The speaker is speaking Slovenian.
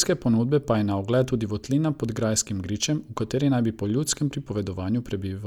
ponudbe pa je na ogled tudi votlina pod grajskim gričem, v kateri naj bi po ljudskem pripovedovanju prebival